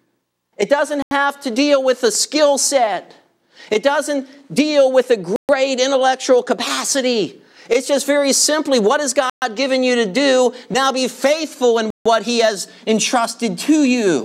It doesn't have to deal with a skill set. It doesn't deal with a great intellectual capacity. It's just very simply what has God given you to do? Now be faithful in what He has entrusted to you.